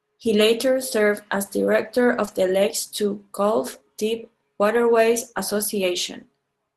He later served as director of the Lakes to Gulf Deep Waterways Association.